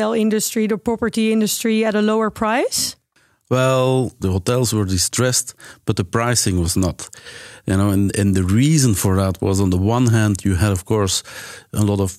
industry, the property industry at a lower price? well, the hotels were distressed, but the pricing was not. You know, and, and the reason for that was on the one hand, you had, of course, a lot of